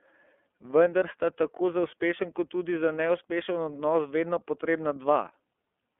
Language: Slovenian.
Vendar sta tako za uspešen kot tudi za neuspešen odnos vedno potrebna dva.